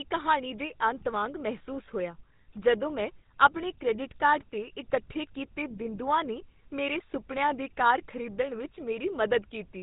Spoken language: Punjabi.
ਕਹਾਣੀ ਦੇ ਅੰਤ ਵਾਂਗ ਮਹਿਸੂਸ ਹੋਇਆ ਜਦੋਂ ਮੈਂ ਆਪਣੇ ਕ੍ਰੈਡਿਟ ਕਾਰਡ 'ਤੇ ਇਕੱਠੇ ਕੀਤੇ ਬਿੰਦੂਆਂ ਨੇ ਮੇਰੇ ਸੁਪਨਿਆਂ ਦੀ ਕਾਰ ਖ਼ਰੀਦਣ ਵਿੱਚ ਮੇਰੀ ਮਦਦ ਕੀਤੀ।